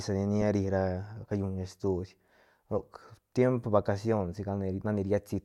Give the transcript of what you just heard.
sa ni nia ri ra calluñ estudi roc tiemp vacación si galne nac ni riet siit